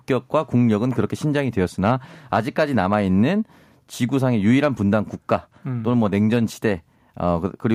국격과 국력은 그렇게 신장이 되었으나 아직까지 남아 있는 지구상의 유일한 분단 국가 음. 또는 뭐 냉전 지대 어, 그,